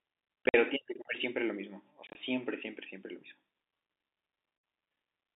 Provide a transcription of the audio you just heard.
pero tienes que comer siempre lo mismo. O sea, siempre, siempre, siempre lo mismo.